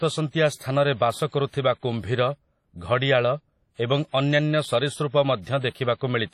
ସନ୍ତସନ୍ତିଆ ସ୍ଥାନରେ ବାସ କରୁଥିବା କୁମ୍ଭୀର, ଘଡ଼ିଆଳ, ଏବଂ ଅନ୍ୟାନ୍ୟ ସରୀସୃପ ମଧ୍ୟ ଦେଖିବାକୁ ମିଳିଥାଏ